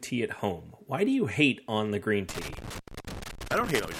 tea at home. Why do you hate on the green tea? I don't hate on the